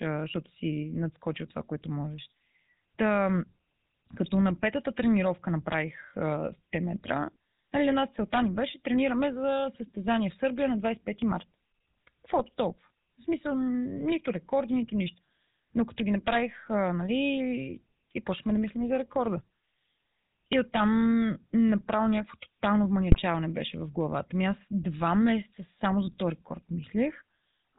защото си надскочил това, което можеш. Та, като на петата тренировка направих 100 метра, нали, на нас целта ни беше тренираме за състезание в Сърбия на 25 март. Каквото толкова. В смисъл, нито рекорди, нито нищо. Но като ги направих, нали, и почнахме да мислим и за рекорда. И оттам направо някакво тотално вманячаване беше в главата ми. Аз два месеца само за този рекорд мислех.